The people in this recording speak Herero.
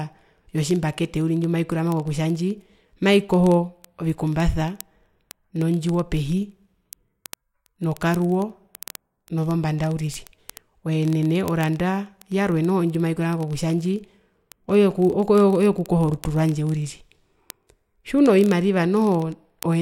yotjimbakete uriri ndjimaikurama kutja indji maikoho ovikumbasa nondjiwo pehi nokaruwo nozombanda, yarweoranda oenene oranda yarwe noho ndjimotja ndji oyo oyokukoha orutu rwandje uriri, tjiunovimariva noho